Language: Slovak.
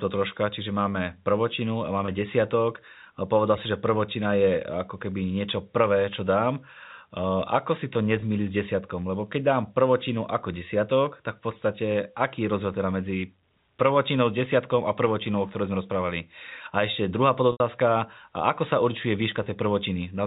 to troška, čiže máme prvotinu a máme desiatok. Uh, povedal si, že prvotina je ako keby niečo prvé, čo dám. Uh, ako si to nezmýli s desiatkom? Lebo keď dám prvotinu ako desiatok, tak v podstate aký je rozdiel teda medzi prvotinou, desiatkom a prvotinou, o ktorej sme rozprávali. A ešte druhá podotázka, ako sa určuje výška tej prvotiny? Na